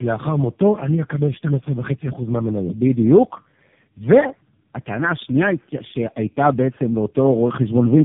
שלאחר מותו אני אקבל 12.5% מהמניות. בדיוק, ו... הטענה השנייה שהייתה בעצם לאותו רואה חשבון וילקר,